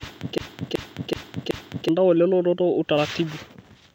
olmtandao le lototo utaratibu